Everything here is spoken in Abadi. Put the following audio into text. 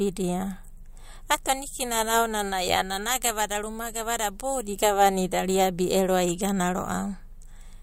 iabidia va. A'a tueni kina na aonanai a'ana a'a gavad, ruma gavada boudadai igavanida iabi iero ai igana ro'ava.